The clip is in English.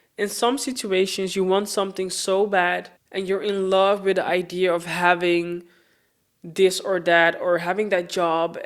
in some situations you want something so bad and you're in love with the idea of having this or that or having that job